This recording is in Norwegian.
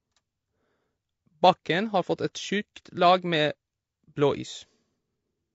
Bakken har fått et tjukt lag med blåis.